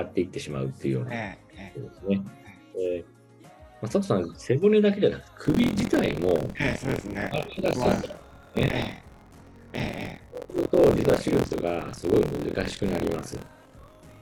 っていってしまうっていうようなことですね。えー、まあ、佐藤さん、背骨だけじゃなくて、首自体も、ええ、そうですね。体がすええそうすると、実は手術がすごい難しくなります。